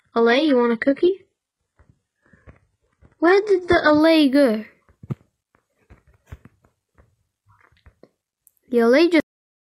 Allay, you want a cookie? Where did the Allay go? The Allay just